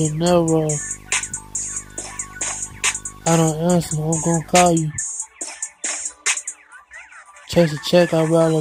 narrow. I don't answer, I'm gonna call you. Chase a check, I'd rather